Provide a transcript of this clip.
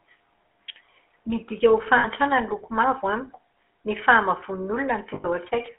Midika ho fahatrana ny loko mavo amiko. Ny fahamavoan'ny olona no tonga ao an-tsaiko.